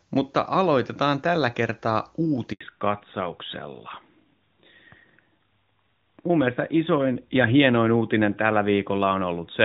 mutta aloitetaan tällä kertaa uutiskatsauksella. Mun mielestä isoin ja hienoin uutinen tällä viikolla on ollut se,